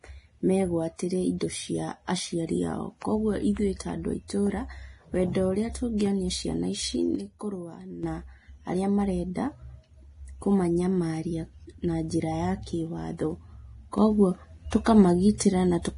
megwatĩre indo cia aciari ao, kuoguo ithuĩ ta andũ a itũra, wendo ũrĩa tũngĩonia ciana ici, nĩ kũrũa na arĩa marenda kũmanyamaria na njĩra ya kĩwatho, kuoguo tũkamagitĩra na